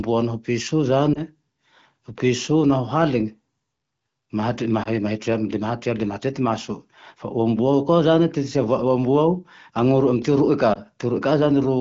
amboa amy piso io zane. Piso io naho haligne mahatr-mahatrea le maha-mahatreo ty masony. Fa oamboa io ko zane ty ahatreavako i amboa io anorony, ty oriny ka zane ty